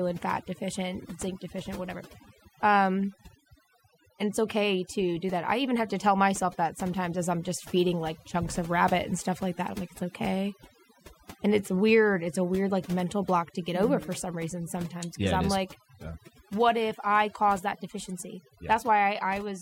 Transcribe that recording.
fat deficient, zinc deficient, whatever. Um, and it's okay to do that. I even have to tell myself that sometimes as I'm just feeding like chunks of rabbit and stuff like that. I'm like, it's okay. And it's weird. It's a weird like mental block to get over mm-hmm. for some reason sometimes because yeah, I'm is. like, yeah. what if I cause that deficiency? Yeah. That's why I, I was